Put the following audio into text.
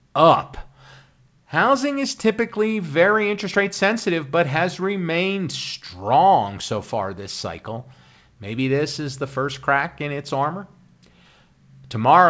up. Housing is typically very interest rate sensitive, but has remained strong so far this cycle. Maybe this is the first crack in its armor. Tomorrow,